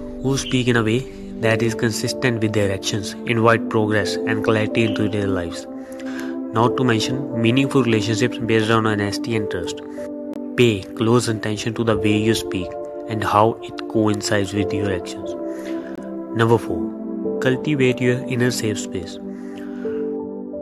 who speak in a way that is consistent with their actions invite progress and clarity into their lives. Not to mention meaningful relationships based on honesty and trust. Pay close attention to the way you speak and how it coincides with your actions. Number 4 cultivate your inner safe space.